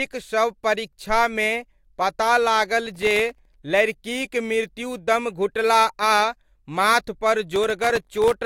शव परीक्षामे पता लागल जे लड़िकीक मृत्यु दम घुटला आ माथपर जोरगर चोट